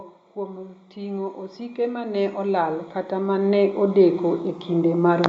kuom ting'o osike ma ne olal kata ma ne odeko e kinde mar